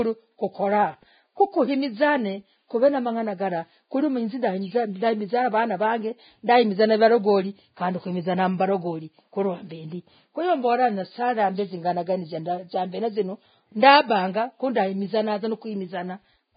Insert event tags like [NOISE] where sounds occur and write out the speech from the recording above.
sukuluukukolah. Kukwimizanee. kuvenamang'anagaraa. kurihizii. mbambizia, vanaa vagee. ndambizia. navaragoli. nakumbizia navagoli kwambendii. kwiyombolah! Nye'sa [HESITATION] hambe [HESITATION] zinganaganii! Zambenazoo. hii. zakwimbizana,